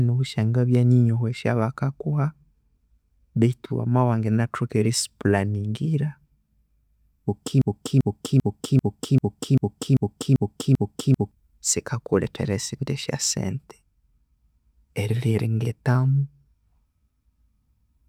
nomusyangabya nyinyiho esyabakakuha beithu wamabya wanganathoka erisi planingira ghukimya sikakulhethera esidndi syo sente eryo ryangethamu